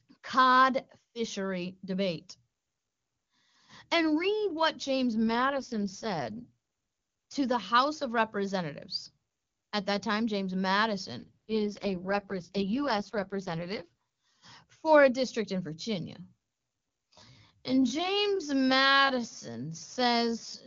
cod fishery debate and read what James Madison said to the House of Representatives. At that time, James Madison is a, repre- a U.S. representative for a district in Virginia. And James Madison says